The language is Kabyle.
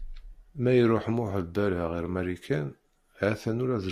Ma iṛuḥ Muḥ Lbala ɣer Marikan, hatan ula d